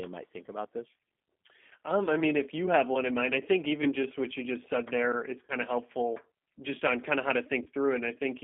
might think about this um, I mean, if you have one in mind, I think even just what you just said there is kind of helpful just on kind of how to think through. And I think